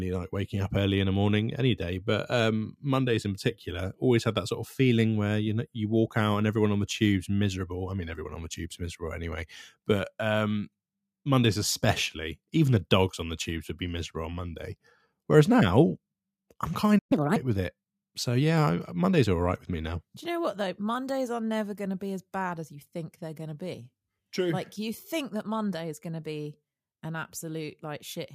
really like waking up early in the morning any day, but um, Mondays in particular always had that sort of feeling where you know, you walk out and everyone on the tube's miserable. I mean, everyone on the tube's miserable anyway, but um, Mondays especially, even the dogs on the tubes would be miserable on Monday. Whereas now, I'm kind of all right with it. So yeah, I, Mondays are all right with me now. Do you know what though? Mondays are never going to be as bad as you think they're going to be. True. Like you think that Monday is going to be an absolute like shit